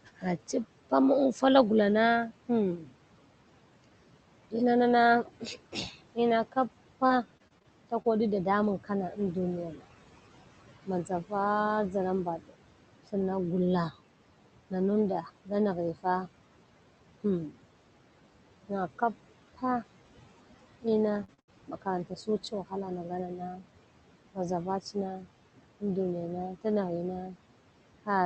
na chapamo anfala gulana hum iba na na ina kapa takaɗi dadamang kana an duniyana madʒava dʒalambaɗa thna gula nanunda da naghi fa hmin na kapa ina makaranta such ivahalana ngama na maʒavach na tan duniyana tamghina ha